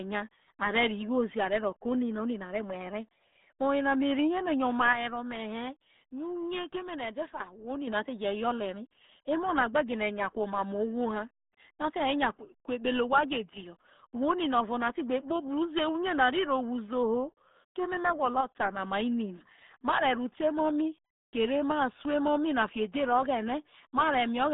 nya a re reho ugho ze ro ke oni na re muho ere oyena me ri no oma were ome he keme a te nya ku omamohwo ho yo omawere ome he yo uye si gbo oma keme a te diho yo oni na ovo na a te gbe kpo bruze uye na u ri nu owhe uzuo ho ma rero te emo mai ma fiho edhere oghene na ro